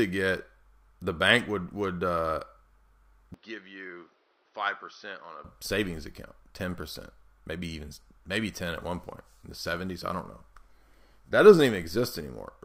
to get the bank would would uh, give you five percent on a savings account, ten percent, maybe even maybe ten at one point in the seventies. I don't know that doesn't even exist anymore.